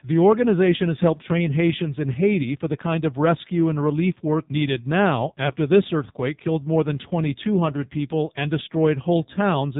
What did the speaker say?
The organization has helped train Haitians in Haiti for the kind of rescue and relief work needed now after this earthquake killed more than 2,200 people and destroyed whole towns